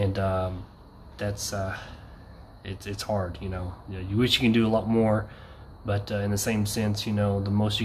and um, that's uh, it's it's hard, you know. you know. You wish you can do a lot more, but uh, in the same sense, you know, the most you